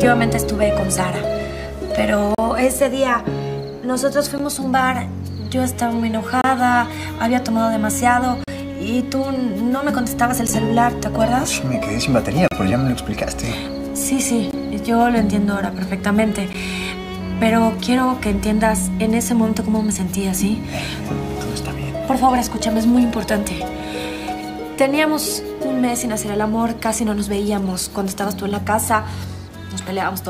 efectivamente estuve con Sara. Pero ese día, nosotros fuimos a un bar. Yo estaba muy enojada, había tomado demasiado y tú no me contestabas el celular, ¿te acuerdas? me quedé sin batería, pero ya me lo explicaste. Sí, sí, yo lo entiendo ahora perfectamente. Pero quiero que entiendas en ese momento cómo me sentía, ¿sí? Por favor, escúchame, es muy importante. Teníamos un mes sin hacer el amor, casi no nos veíamos. Cuando estabas tú en la casa, nos peleábamos todo